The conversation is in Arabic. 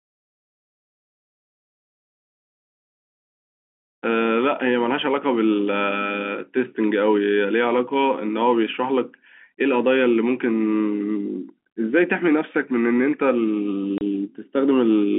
آه لا هي ملهاش علاقة بالتستنج أوي هي ليها علاقة إن هو بيشرح لك إيه القضايا اللي ممكن إزاي تحمي نفسك من إن أنت ال- تستخدم ال-